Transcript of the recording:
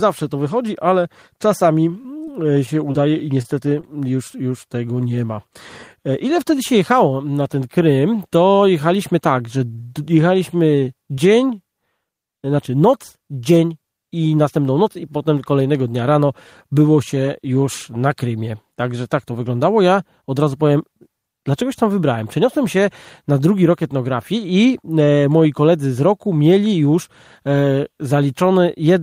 zawsze to wychodzi, ale czas czasami e, się udaje i niestety już, już tego nie ma. E, ile wtedy się jechało na ten Krym? To jechaliśmy tak, że jechaliśmy dzień, e, znaczy noc, dzień i następną noc i potem kolejnego dnia rano było się już na Krymie. Także tak to wyglądało. Ja od razu powiem, dlaczegoś tam wybrałem. Przeniosłem się na drugi rok etnografii i e, moi koledzy z roku mieli już e, zaliczone jedne